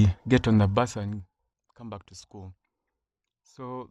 get on the bus and come back to school. So,